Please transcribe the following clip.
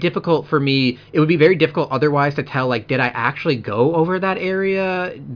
difficult for me. It would be very difficult otherwise to tell, like, did I actually go over that area?